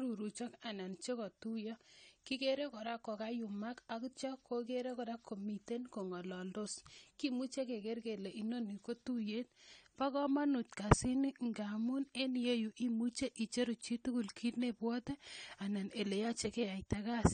chekoruruchok ana chekotuiyo kikere kora kokayumak ak itaya kokere kora komiten kong'ololdos kimuche keker kele inoni ko tuiyet, bo komonut kasit ni ngamun en iyeyu imuche icheru chitugul kit nebwote ana eleyoche keyaita kasit